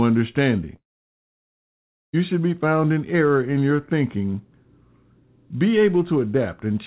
understanding. you should be found in error in your thinking, be able to adapt and